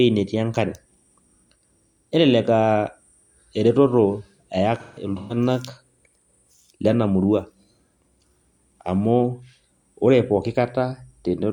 woi netii enkare. Nelelek ah ereteto eyaka iltung'anak lenamurua. Amu ore pooki kata tenedou